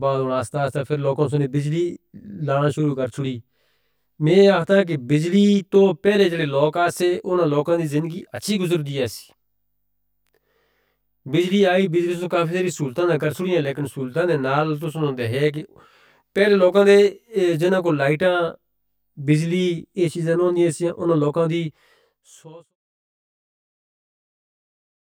بعد ہون آستہ آستہ پھر لوگوں سنیں بجلی لانا شروع کر چھڑی۔ میں یہ آندہ کہ بجلی تو پہلے جڑے لوگ آتے، انہاں لوگوں دی زندگی اچھی گزر دی ہے سی۔ بجلی آئی، بجلی سے کافی ساری سہولتوں نے کر چھڑیاں، لیکن سہولتیں نال تسنیوں دے ہے کہ پہلے لوگوں دے جنہوں کو لائٹاں، بجلی، ایشیوز انہاں نے سی، انہاں لوگوں دی سو سو سال عمر ہو جلی دی ہے سی، ایک سو دس سال